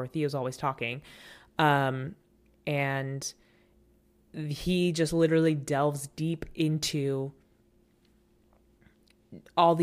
or Theo's Always Talking. Um, and he just literally delves deep into all these